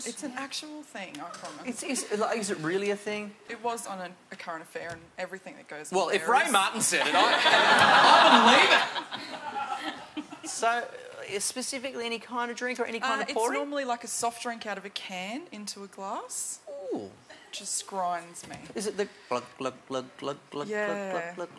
It's an actual thing, I promise. It's, is, like, is it really a thing? It was on a, a current affair and everything that goes Well, if Ray is... Martin said it, I, I believe it. So, uh, specifically any kind of drink or any kind uh, of pouring? It's normally like a soft drink out of a can into a glass. Ooh just grinds me. Is it the glug glug glug glug glug yeah. glug glug glug